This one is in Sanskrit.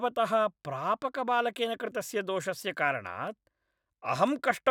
भवतः प्रापकबालकेन कृतस्य दोषस्य कारणात् अहं कष्टम्